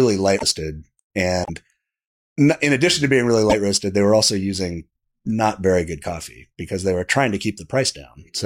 really light roasted. And in addition to being really light roasted, they were also using not very good coffee because they were trying to keep the price down.